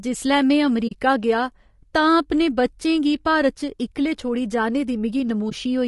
जिसलै में अमरीका गेआ तां अपने बच्चें गी भारत च इक्कले छोड़ी जाने दी मिगी नमोशी